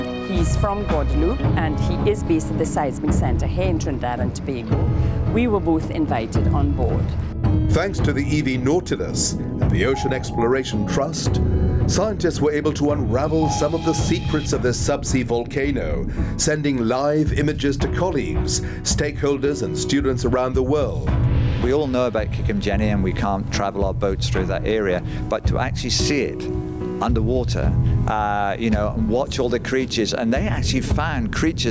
He's from Guadeloupe and he is based at the Seismic Center here in Trinidad and Tobago. We were both invited on board. Thanks to the EV Nautilus and the Ocean Exploration Trust, scientists were able to unravel some of the secrets of this subsea volcano, sending live images to colleagues, stakeholders and students around the world. We all know about Kick 'em Jenny and we can't travel our boats through that area, but to actually see it underwater, uh, you know, and watch all the creatures. And they actually found creatures